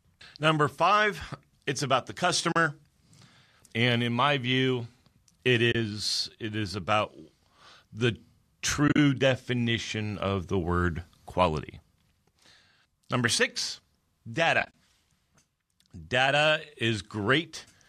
Number five, it's about the customer, and in my view, it is it is about the true definition of the word quality. Number six, data. Data is great,